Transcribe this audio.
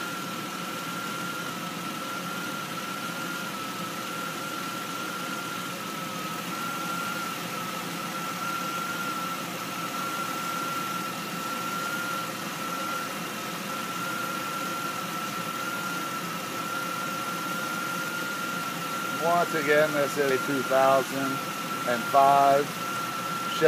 Once again, this is a 2005